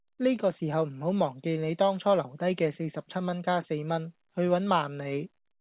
呢個時候唔好忘記你當初留低既四十七蚊加四蚊，去搵萬里